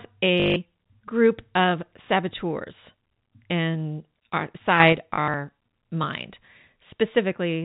a group of saboteurs inside our mind specifically